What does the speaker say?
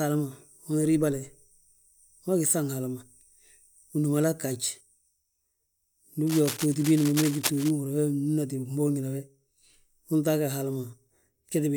Haala ma, unan riibale, wi maa gí ŧagn Haala ma. Unúmalee ggaaj, ndu ugi yaa btooti biindi ma mída ga btooti ma nhúri yaa bee bi nnúmnate fmboonjina we. Unŧaage Haala ma bjeti